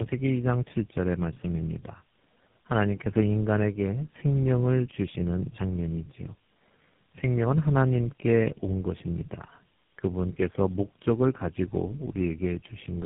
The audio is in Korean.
창세기 2장 7절의 말씀입니다. 하나님께서 인간에게 생명을 주시는 장면이지요. 생명은 하나님께 온 것입니다. 그분께서 목적을 가지고 우리에게 주신